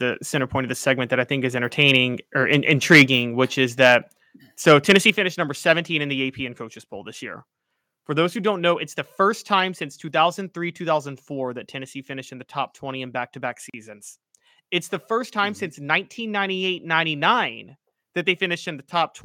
the center point of the segment that I think is entertaining or in, intriguing, which is that so Tennessee finished number 17 in the AP and coaches poll this year. For those who don't know, it's the first time since 2003 2004 that Tennessee finished in the top 20 in back to back seasons. It's the first time mm-hmm. since 1998 99 that they finished in the top